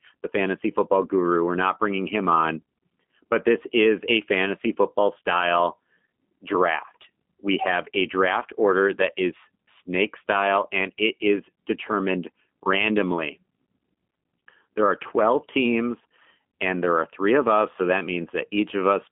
the fantasy football guru. We're not bringing him on. But this is a fantasy football style draft. We have a draft order that is snake style and it is determined randomly. There are 12 teams and there are three of us. So that means that each of us